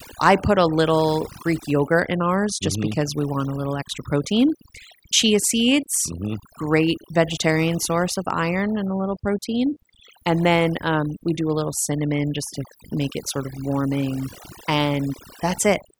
I put a little Greek yogurt in ours just mm-hmm. because we want a little extra protein. Chia seeds, mm-hmm. great vegetarian source of iron and a little protein. And then um, we do a little cinnamon just to make it sort of warming. And that's it.